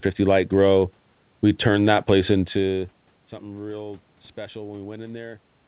light grow. We turned that place into something real special when we went in there.